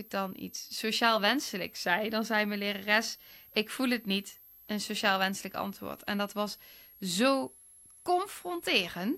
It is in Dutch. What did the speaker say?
ik dan iets sociaal wenselijk zei, dan zei mijn lerares, ik voel het niet, een sociaal wenselijk antwoord. En dat was zo confronterend,